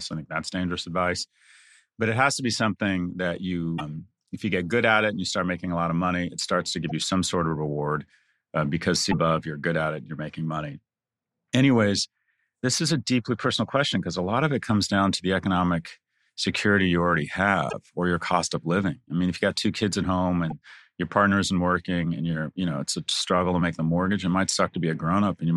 also think that's dangerous advice. But it has to be something that you, um, if you get good at it and you start making a lot of money, it starts to give you some sort of reward uh, because, see above, you're good at it, you're making money. Anyways, this is a deeply personal question because a lot of it comes down to the economic security you already have or your cost of living. I mean, if you got two kids at home and your partner isn't working and you're, you know, it's a struggle to make the mortgage. It might suck to be a grown up and you